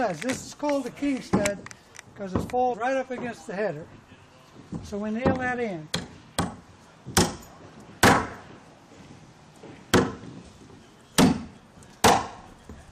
This is called the king stud because it falls right up against the header. So we nail that in.